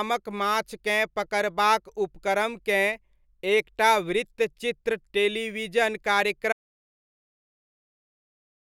माछकेँ पकड़बाक उपक्रमकेँ एक टा वृत्तचित्र टेलीविजन कार्यक्रम मॉन्स्टर्सक